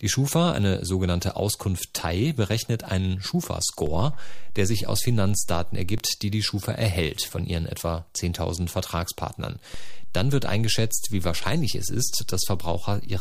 Die Schufa, eine sogenannte Auskunftei, berechnet einen Schufa-Score, der sich aus Finanzdaten ergibt, die die Schufa erhält von ihren etwa 10.000 Vertragspartnern. Dann wird eingeschätzt, wie wahrscheinlich es ist, dass Verbraucher ihre